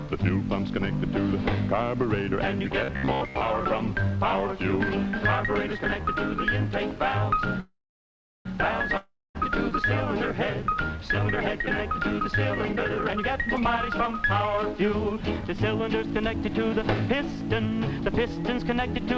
The fuel pump's connected to the carburetor. And you get more power from Power Fuel. The carburetor's connected to the intake valves. Valves are connected to the cylinder head. Cylinder head connected to the cylinder. And you get more mileage from Power Fuel. The cylinder's connected to the piston. The piston's connected to